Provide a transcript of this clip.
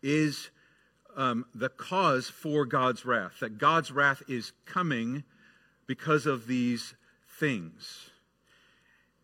is um, the cause for God's wrath. That God's wrath is coming because of these things.